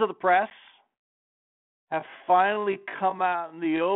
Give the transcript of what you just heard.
of the press have finally come out in the